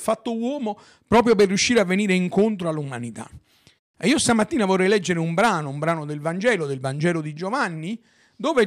fatto uomo proprio per riuscire a venire incontro all'umanità. E io stamattina vorrei leggere un brano, un brano del Vangelo, del Vangelo di Giovanni, dove